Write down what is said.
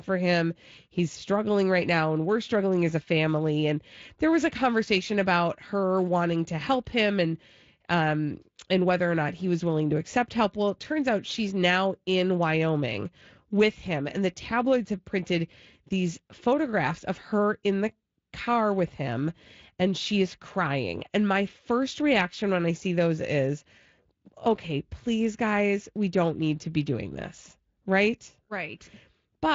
for him. He's struggling right now and we're struggling as a family. And there was a conversation about her wanting to help him and, um, and whether or not he was willing to accept help. Well, it turns out she's now in Wyoming with him and the tabloids have printed these photographs of her in the car with him and she is crying. And my first reaction when I see those is, okay, please, guys, we don't need to be doing this, right? Right.